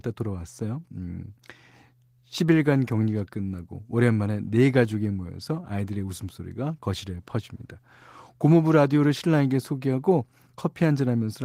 갔다 돌아왔어요. 음. 10일간 격리가 끝나고 오랜만에 네 가족이 모여서 아이들의 웃음소리가 거실에 퍼집니다. 고모부 라디오를 신랑에게 소개하고 커피 한잔하면서